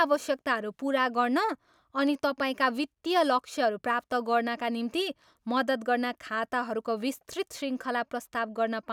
आवश्यकताहरू पुरा गर्न अनि तपाईँका वित्तीय लक्ष्यहरू प्राप्त गर्नाका निम्ति मद्दत गर्न खाताहरूको विस्तृत श्रृङ्खला प्रस्ताव गर्न